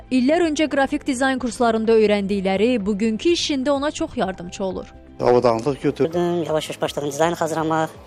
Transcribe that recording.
illər öncə qrafik dizayn kurslarında öyrəndikləri bugünkü işində ona çox yardımcı olur. Avadanlıq götürdüm, yavaş-yavaş başladım dizaynı hazırlamaq,